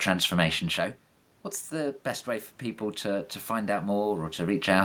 Transformation Show. What's the best way for people to, to find out more or to reach out or